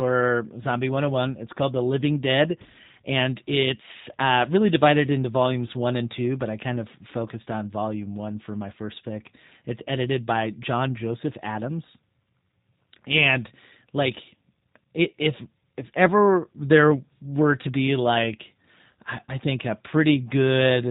for Zombie 101. It's called The Living Dead and it's uh, really divided into volumes one and two, but I kind of focused on volume one for my first pick. It's edited by John Joseph Adams, and like if if ever there were to be like I think a pretty good